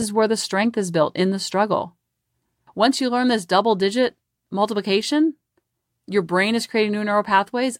is where the strength is built in the struggle. Once you learn this double digit multiplication, your brain is creating new neural pathways.